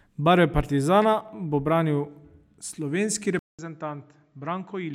Barve Partizana bo branil slovenski reprezentant Branko